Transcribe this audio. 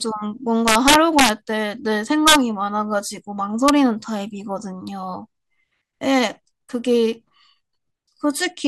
좀 뭔가 하려고 할 때 내 생각이 많아가지고 망설이는 타입이거든요. 예, 그게 솔직히